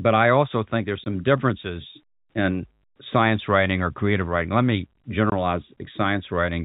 But I also think there's some differences in science writing or creative writing. Let me generalize science writing